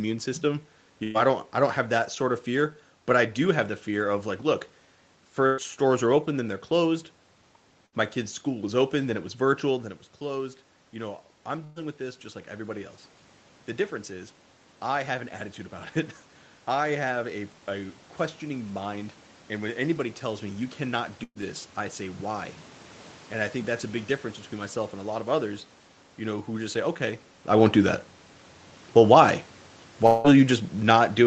immune system. You know, I don't I don't have that sort of fear, but I do have the fear of like look, first stores are open then they're closed. My kids' school was open, then it was virtual, then it was closed you know, I'm dealing with this just like everybody else. The difference is I have an attitude about it. I have a, a questioning mind. And when anybody tells me you cannot do this, I say, why? And I think that's a big difference between myself and a lot of others, you know, who just say, okay, I won't do that. Well, why? Why will you just not do